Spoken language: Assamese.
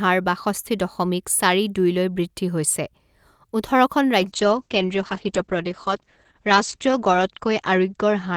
হাৰ বাষষ্ঠি দশমিক চাৰি দুইলৈ বৃদ্ধি হৈছে ওঠৰখন ৰাজ্য কেন্দ্ৰীয়শাসিত প্ৰদেশত ৰাষ্ট্ৰীয় গড়তকৈ আৰোগ্যৰ